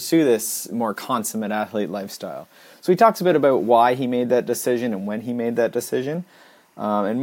pursue this more consummate athlete lifestyle? So he talks a bit about why he made that decision and when he made that decision, um, and